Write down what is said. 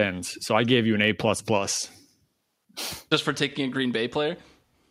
ends. So I gave you an A plus plus. Just for taking a Green Bay player.